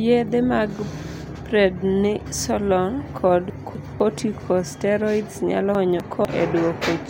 yedhe mag Prednisone kod corticosteroids nyalo konyo e dwoko